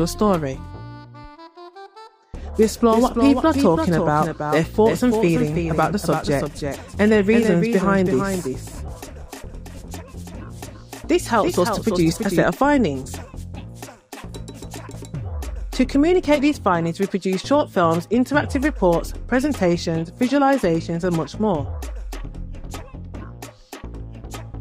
story. We explore what people are talking about, their thoughts and feelings about the subject, and their reasons behind this. This helps us to produce a set of findings. To communicate these findings, we produce short films, interactive reports, presentations, visualizations, and much more.